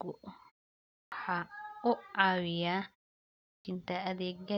waxa uu caawiyaa xoojinta adeegyada